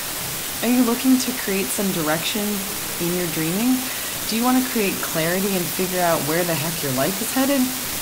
Are you looking to create some direction in your dreaming? Do you want to create clarity and figure out where the heck your life is headed?